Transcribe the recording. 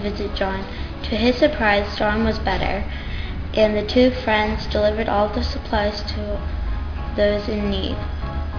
visit John. To his surprise, John was better, and the two friends delivered all the supplies to those in need.